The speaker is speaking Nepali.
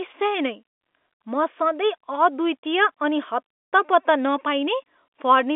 निश्चय नैँ! म सधैँ अद्वितीय अनि हत्तपत्त नपाइने